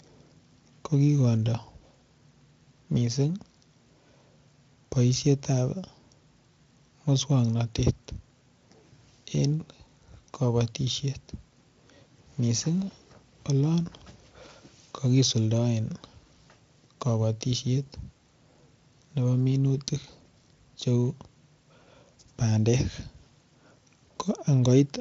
ko kondo mising boisiet ab moswoknatet en kabatisiet olon kakisuldaen nebo minutik cheu bandek ko angoit